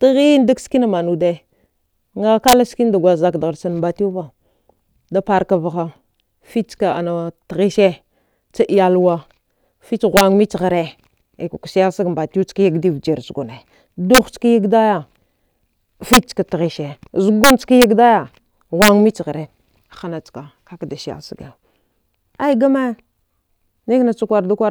chighin skin man wde nga kella ch skina kwl zaka dejharna, mbatile va, da partha vagha fichka aile tigh she cha iyalwa, fich ghunga mich gara askyigidi zugu ne aska sa wele sege mbatiwe, dugh ska yi daye fich, clka tighish, zugun ska yidigaya fich chka ghong michighere, kadi ka da sawel sege ai game nik'na cha kwaru nde kwara